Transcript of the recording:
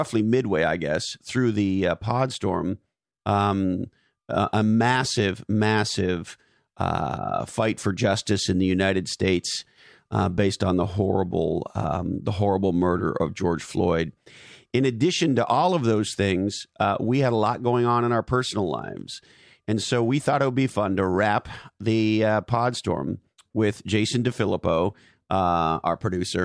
roughly midway, I guess, through the uh, Podstorm, um, uh, a massive, massive uh, fight for justice in the United States, uh, based on the horrible, um, the horrible murder of George Floyd. In addition to all of those things, uh, we had a lot going on in our personal lives, and so we thought it would be fun to wrap the Podstorm with Jason DeFilippo uh, our producer,